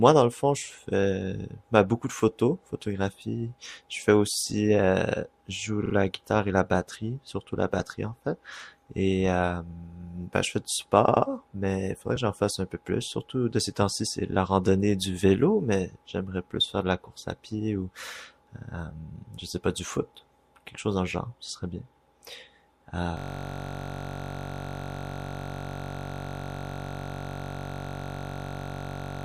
Moi, dans le fond, je fais bah, beaucoup de photos, photographie. Je fais aussi, euh, je joue la guitare et la batterie, surtout la batterie en fait. Et euh, ben, je fais du sport, mais il faudrait que j'en fasse un peu plus. Surtout de ces temps-ci, c'est la randonnée du vélo, mais j'aimerais plus faire de la course à pied ou, euh, je sais pas, du foot. Quelque chose dans le genre, ce serait bien. Euh,